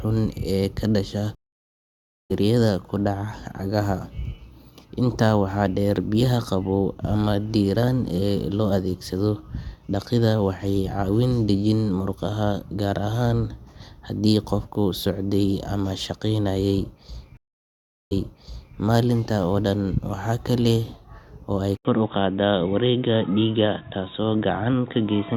xun ee ka dhasha bakteeriyada ku dhaca cagaha. Intaa waxaa dheer, biyaha qabow ama diiran ee loo adeegsado dhaqidda waxay caawiyaan dejinta murqaha, gaar ahaan haddii qofku socday ama shaqaynayay maalinta oo dhan. Waxa kale oo ay kor u qaaddaa wareegga dhiigga taasoo gacan ka geysan